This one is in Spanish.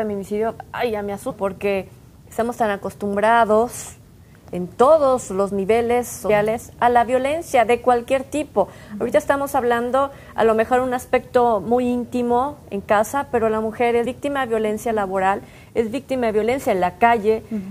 feminicidio, ay, ya me asusto porque estamos tan acostumbrados en todos los niveles sociales a la violencia de cualquier tipo. Ahorita estamos hablando a lo mejor un aspecto muy íntimo en casa, pero la mujer es víctima de violencia laboral, es víctima de violencia en la calle,